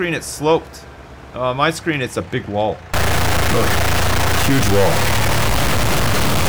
it's sloped. Uh, my screen it's a big wall. Look. Huge wall.